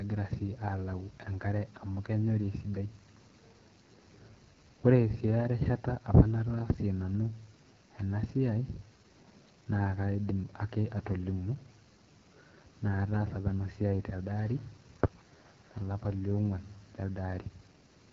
nemegira sii alau enkare amu kenyori esidai ore sii erishata apa nataasie nanu ena siai naa kaidim ake atolimu naa ataasa apa ena siai telde ari olapa liong'uan lelde ari